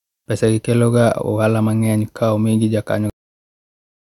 pesa gi kelo ga ohala mang'eny ka omigi jokanyo